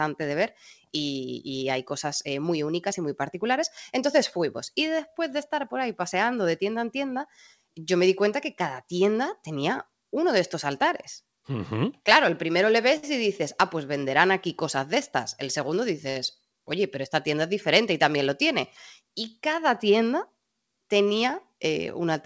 de ver y hay cosas muy únicas y muy particulares. Entonces fuimos y después de estar por ahí paseando de tienda en tienda, yo me di cuenta que cada tienda tenía uno de estos altares. Claro, el primero le ves y dices, ah, pues venderán aquí cosas de estas. El segundo dices, oye, pero esta tienda es diferente y también lo tiene. Y cada tienda tenía eh, un altar